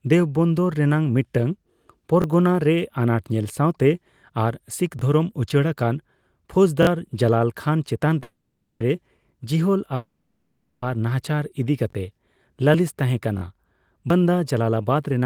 ᱫᱮᱣᱵᱚᱱᱫᱚᱨ ᱨᱮᱱᱟᱜ ᱢᱤᱫᱴᱟᱝ ᱯᱚᱨᱜᱚᱱᱟ ᱨᱮ ᱟᱱᱟᱴ ᱧᱮᱞ ᱥᱟᱣᱛᱮ ᱟᱨ ᱥᱤᱠᱷ ᱫᱷᱚᱨᱚᱢ ᱩᱪᱟᱹᱲ ᱟᱠᱟᱱ ᱯᱷᱳᱡᱽᱫᱟᱨ ᱡᱟᱞᱟᱞ ᱠᱷᱟᱱ ᱪᱮᱛᱟᱱ ᱨᱮ ᱡᱤᱦᱳᱞ ᱟᱨ ᱱᱟᱦᱟᱪᱟᱨ ᱤᱫᱤ ᱠᱟᱛᱮ ᱞᱟᱹᱞᱤᱥ ᱛᱟᱦᱮ, ᱵᱟᱱᱫᱟ ᱡᱟᱞᱟᱞᱟᱵᱟᱫᱽ ᱨᱮᱱᱟᱜ